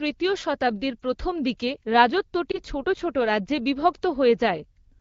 তৃতীয় শতাব্দীর প্রথম দিকে রাজত্বটি ছোট ছোট রাজ্যে বিভক্ত হয়ে যায়।